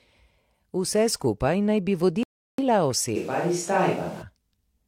Vse skupaj naj bi vodila oseba iz Tajvana.